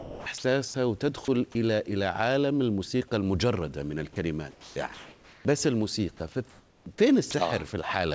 إحساسها وتدخل إلى إلى عالم الموسيقى المجردة من الكلمات يعني بس الموسيقى فين السحر آه. في الحالة